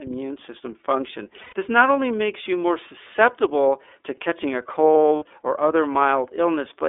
immune system function. This not only makes you more susceptible to catching a cold or other mild illness, but